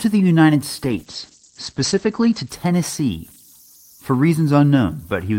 to the United States, specifically to Tennessee, for reasons unknown, but he